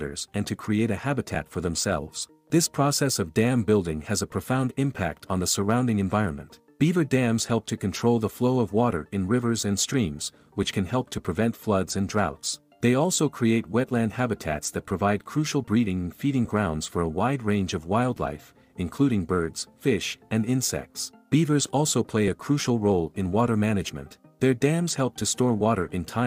and to create a habitat for themselves. This process of dam building has a profound impact on the surrounding environment. Beaver dams help to control the flow of water in rivers and streams, which can help to prevent floods and droughts. They also create wetland habitats that provide crucial breeding and feeding grounds for a wide range of wildlife, including birds, fish, and insects. Beavers also play a crucial role in water management. Their dams help to store water in times